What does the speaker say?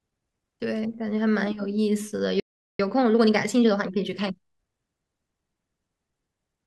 对，感觉还蛮有意思的。有空，如果你感兴趣的话，你可以去看一